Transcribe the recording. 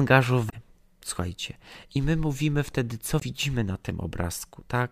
zaangażowanie. Słuchajcie, i my mówimy wtedy, co widzimy na tym obrazku, tak?